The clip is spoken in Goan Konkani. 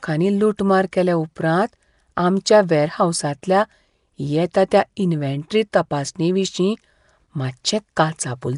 लोकांनी लुटमार केले उपरांत आमच्या वेरहाउसांतल्या येता त्या इन्व्हेंटरी तपासणेविशीं मातशें काचाबूल